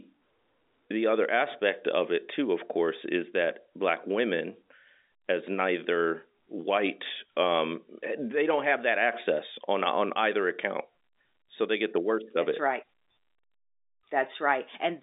the other aspect of it too, of course, is that black women, as neither white, um, they don't have that access on on either account, so they get the worst of That's it. Right. That's right. And